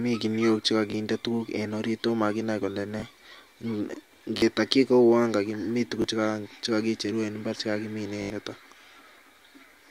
mii kinuok chekokinde kinuok en oriit omokinoe kele nee, ngetokyi komii tukuk cheuwon chekokicheru en imbar chekakimin en yuton.